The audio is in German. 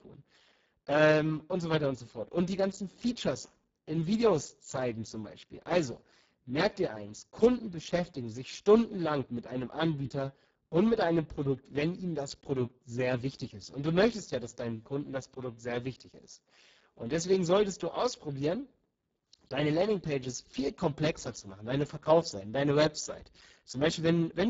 Ähm, und so weiter und so fort. Und die ganzen Features in Videos zeigen zum Beispiel. Also, merkt ihr eins, Kunden beschäftigen sich stundenlang mit einem Anbieter und mit einem Produkt, wenn ihnen das Produkt sehr wichtig ist. Und du möchtest ja, dass deinen Kunden das Produkt sehr wichtig ist. Und deswegen solltest du ausprobieren, deine Landingpages viel komplexer zu machen, deine Verkaufsseiten, deine Website. Zum Beispiel, wenn, wenn